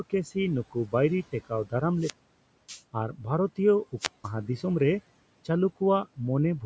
ᱯᱩᱞᱚᱠᱮᱥᱤ ᱱᱩᱠᱩ ᱵᱟᱭᱨᱤ ᱴᱮᱠᱟᱣ ᱫᱟᱨᱟᱢ ᱟᱨ ᱵᱷᱟᱨᱚᱛᱤᱭᱟᱹ ᱢᱟᱦᱟᱫᱤᱥᱚᱢᱨᱮ ᱪᱟᱞᱩᱠᱠᱚ ᱟᱜ ᱢᱚᱱᱮ